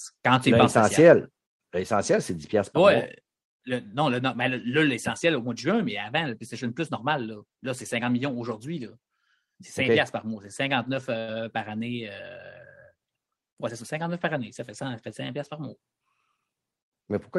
quand tu es L'essentiel, l'essentiel c'est 10 piastres par mois. Le, non, mais là, l'essentiel au mois de juin, mais avant, le PlayStation Plus normal, là, là c'est 50 millions aujourd'hui. C'est 5 okay. par mois. C'est 59 euh, par année. Euh, ouais, c'est ça, 59 par année. Ça fait, ça 5 par mois. Mais pourquoi